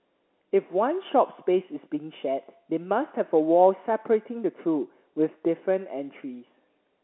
if one shop space is being shared they must have a wall separating the two with different entries